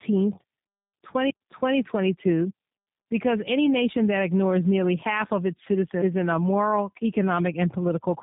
18th, 2022 because any nation that ignores nearly half of its citizens is in a moral, economic, and political